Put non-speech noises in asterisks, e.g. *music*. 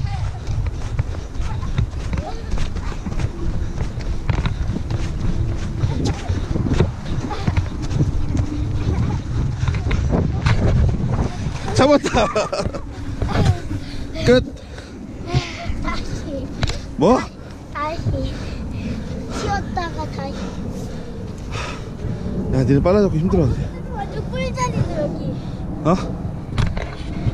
잡았다 *laughs* 끝 다시 뭐? 다시 쉬었다가 다시 야 니네 빨라졌고 힘들어 완전 아, 꿀자리네 여기 어?